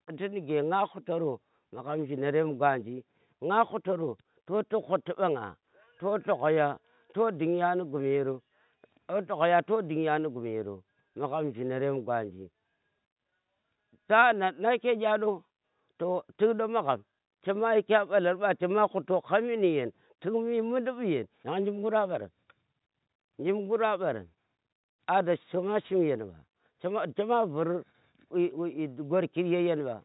nga hutoro magham jhinarem gwanji nga hutoro to tik huti mba nga to logha ya to dunya nu gumero ta na nake chin do to tik do magham chema yi ka mbalar mba chema huto hami nuyen yan jum ngur a mbaran jum gur a mbaran ada chema shim yen mba ada chema, chema vur gwarkir ye yen mba.